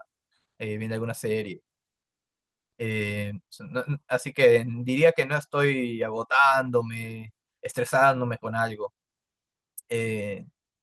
eh, viendo alguna serie. Eh, so- no- n- así que diría que no estoy agotándome, estresándome con algo. Eh,